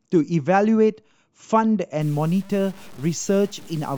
to evaluate fund and monitor research in our